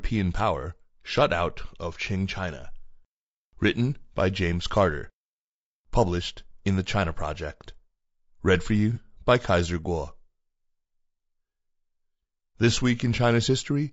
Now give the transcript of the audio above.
European power shut out of Qing China. Written by James Carter. Published in the China Project. Read for you by Kaiser Kuo. This Week in China's History,